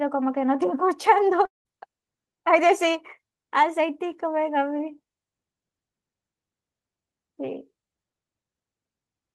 como que no estoy escuchando. Es decir, aceitico, venga, a mí. Sí.